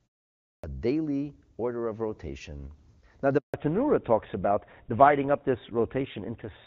a daily order of rotation. Now, the Bartenura talks about dividing up this rotation into